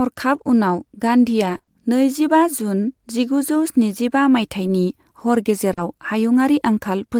हरखाब उनाव, गान्धीआ नैजिबा जुन जिगुजौ स्निजिबा मायथाइनि हर गेजेराव हायुंआरि आंखाल